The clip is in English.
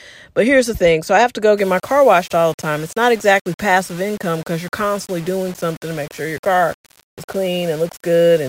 But here's the thing so I have to go get my car washed all the time. It's not exactly passive income because you're constantly doing something to make sure your car is clean and looks good